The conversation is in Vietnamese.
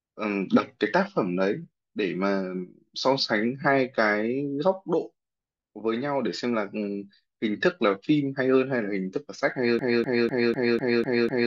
ờ, đọc cái tác phẩm đấy để mà so sánh hai cái góc độ với nhau để xem là ừ, hình thức là phim hay hơn hay là hình thức là sách hay hơn